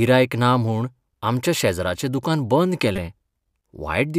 गिरायक ना म्हूण आमच्या शेजराचें दुकान बंद केलें, वायट